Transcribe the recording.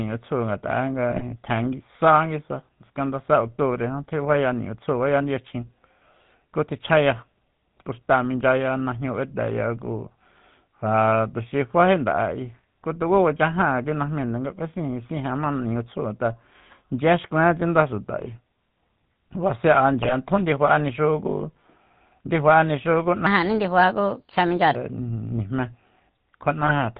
niñu tsju ngat'a'e nga ijin tjen sa nguisa skanda sa octubre jan tjifaya niñu tsju baya yachjin ku tichjaya kuxtáa minchaya najñu b'ete tuxi faéji nda'e ayi ku tuku kuacha jen kui najminde nga b'es'iin sijen ma niñu tsju ngat'a nchye xkuen tsinda xuta ayi basen'a nchye tjun ndifa'e nixú ku ndifa nixú ku n'ajenní ndifa ku kjia minchyare nijme kjua n'ajen